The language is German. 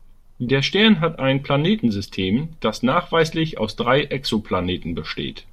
Der Stern hat ein Planetensystem, das nachweislich aus drei Exoplaneten besteht.